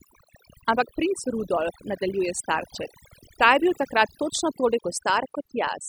Ampak princ Rudolf, nadaljuje starček, ta je bil takrat točno toliko star kot jaz.